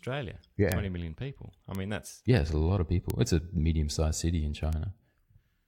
Australia. Yeah, twenty million people. I mean, that's yeah, it's a lot of people. It's a medium-sized city in China.